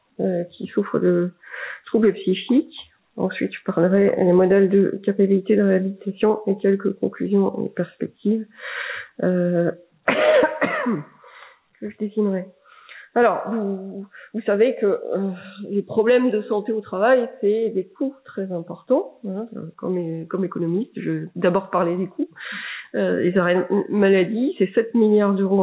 euh, qui souffrent de troubles psychiques. Ensuite, je parlerai des modèles de capacité de réhabilitation et quelques conclusions et perspectives euh, que je dessinerai. Alors, vous, vous savez que euh, les problèmes de santé au travail, c'est des coûts très importants. Hein. Comme, économiste, je vais d'abord parler des coûts. les arrêts maladie, c'est 7 milliards d'euros